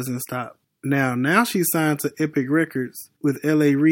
doesn't stop. Now, now she's signed to Epic Records with L.A.